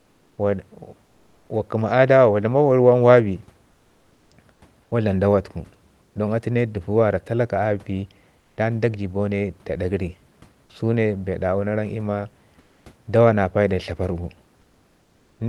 wa- wak kə ma adla wa wi dlama wa ke wan wabi wa dlam dawa tuku don atu ne dəuo wara talaka abi ndan dokji bone da ɗa gəri, su ne bee dawu na ramma dawa na paida dlaparr gu, in